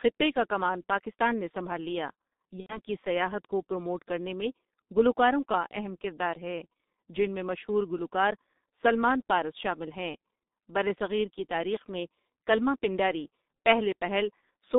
خطے کا کمان پاکستان نے سنبھال لیا یہاں کی سیاحت کو پروموٹ کرنے میں گلوکاروں کا اہم کردار ہے جن میں مشہور گلوکار سلمان پارس شامل ہیں برصغیر کی تاریخ میں کلمہ پنڈاری پہلے پہل